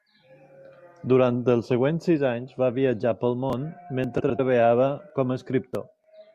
Durant els següents sis anys va viatjar pel món mentre treballava com a escriptor.